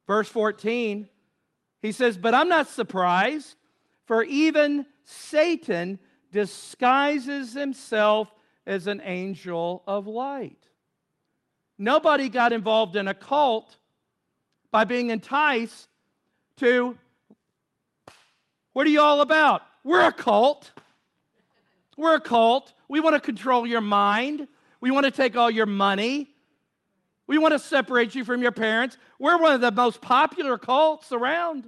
Verse 14, he says, But I'm not surprised, for even Satan disguises himself as an angel of light. Nobody got involved in a cult by being enticed to, what are you all about? We're a cult. We're a cult. We want to control your mind. We want to take all your money. We want to separate you from your parents. We're one of the most popular cults around.